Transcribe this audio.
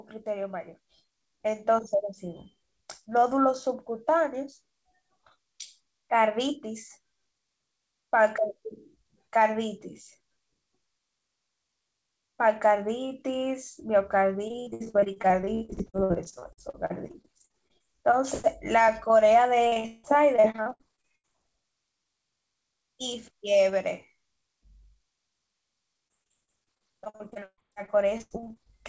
criterio mayor. Entonces, decimos, nódulos subcutáneos, carditis, pancarditis, carditis, pancarditis, miocarditis, pericarditis y todo eso, eso, carditis. Entonces, la Corea de Siderham y fiebre, no, porque la Corea es un